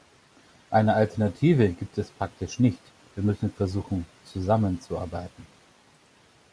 Eine Alternative gibt es praktisch nicht, wir müssen versuchen zusammenzuarbeiten.